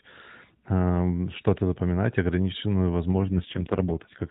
эм, что-то запоминать, ограниченную возможность чем-то работать, как